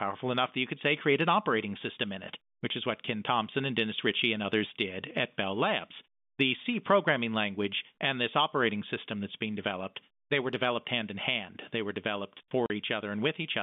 powerful enough that you could say create an operating system in it, which is what Ken Thompson and Dennis Ritchie and others did at Bell Labs. The C programming language and this operating system that's being developed, they were developed hand in hand. They were developed for each other and with each